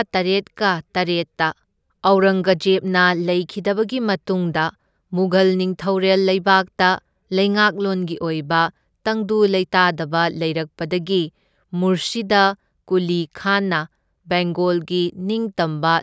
ꯇꯔꯥꯇꯔꯦꯠꯀ ꯇꯔꯦꯠꯇ ꯑꯧꯔꯪꯒꯖꯦꯕꯅ ꯂꯩꯈꯤꯗꯕꯒꯤ ꯃꯇꯨꯡꯗ ꯃꯨꯘꯜ ꯅꯤꯡꯊꯧꯔꯦꯜ ꯂꯩꯕꯥꯛꯇ ꯂꯩꯉꯥꯛꯂꯣꯟꯒꯤ ꯑꯣꯏꯕ ꯇꯪꯗꯨ ꯂꯩꯇꯥꯗꯕ ꯂꯩꯔꯛꯄꯗꯒꯤ ꯃꯨꯔꯁꯤꯗ ꯀꯨꯂꯤ ꯈꯥꯟꯅ ꯕꯦꯡꯒꯣꯜꯒꯤ ꯅꯤꯡꯇꯝꯕ